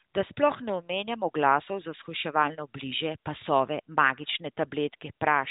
Da sploh ne omenjam oglasov za shujševalne obliže, pasove, magične tabletke, praške